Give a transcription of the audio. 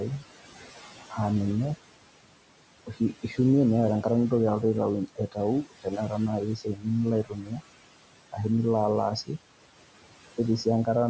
aa ninye oshi ishumie neeta enkata nintoki alotu aitayu teneeta naaji esiai niyieu nilo aitumia ashu nilo alo aasie. Netii sii nkata